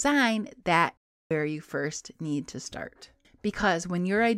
design, that where you first need to start. Because when your